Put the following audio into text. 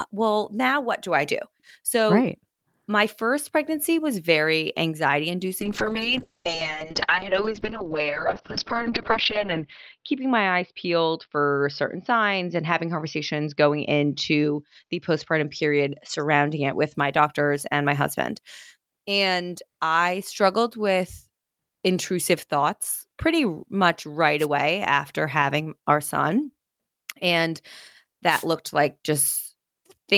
uh, well, now what do I do? So right. my first pregnancy was very anxiety inducing for me. And I had always been aware of postpartum depression and keeping my eyes peeled for certain signs and having conversations going into the postpartum period surrounding it with my doctors and my husband. And I struggled with intrusive thoughts pretty much right away after having our son. And that looked like just